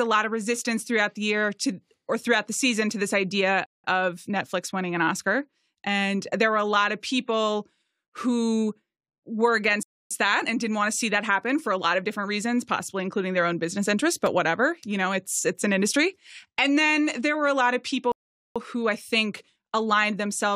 a lot of resistance throughout the year to, or throughout the season to this idea of Netflix winning an Oscar. And there were a lot of people who were against that and didn't want to see that happen for a lot of different reasons, possibly including their own business interests, but whatever. You know, it's it's an industry. And then there were a lot of people who I think aligned themselves